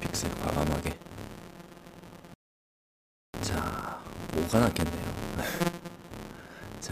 10픽셀 과감하게 자 5가 남겠네요 자